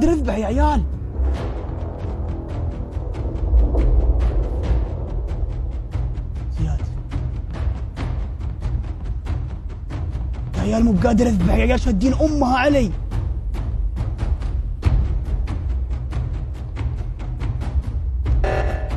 اذبح يا عيال زياد يا عيال مو بقادر اذبح يا عيال شادين امها علي